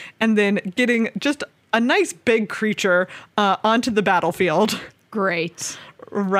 and then getting just a nice big creature uh, onto the battlefield. Great. Right